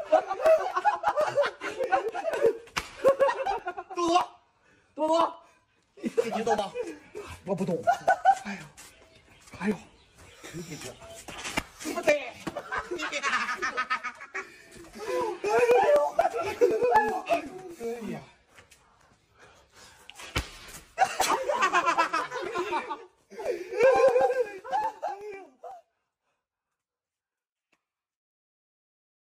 自己动吧，我不动。哎呦，哎呦，你别动，你不得？哈哈哈哈哈哈！哎呦，哎呦，哎呦，哎呀！哈哈哈哈哈哈！哈哈哈哈！哎呦，